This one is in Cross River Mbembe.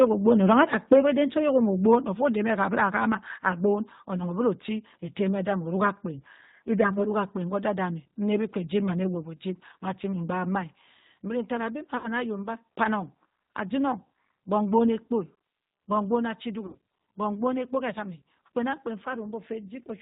ogboni taghe nah ogbone sonha nah kpewo eden cho oyok mo ogbon sonha ha kpewe eden cho oyok moh ibon afo odey weh abara hama agbon ohung buro uchi etem meh edamm orugh a akpen edam urugha akpen ke idamme neweke eji maan chi maan gbaak mah mbiri ntona abeh ma mana yok beh epanong ajunung, buneh mgbne ekpo mgbon ngbona ayi duak beh gbunneh epo hetem kpenang fah rohngh buh fer ejip ofini